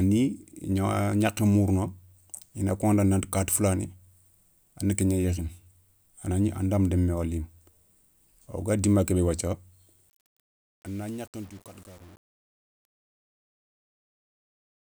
gani i gna a gnakhé muruna i na koηanda nanti katti foulané a na kégna yékhini a na gni andama démou mé wala yimé, woga dima ké bé wathia, a na gnakhé ntou kata ga rono a nafa nkhoréni.